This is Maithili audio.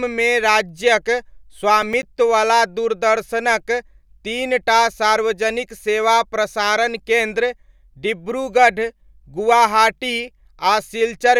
राज्यक स्वामित्ववला दूरदर्शनक तीन टा सार्वजनिक सेवा प्रसारण केन्द्र डिब्रूगढ़, गुवाहाटी आ सिलचरमे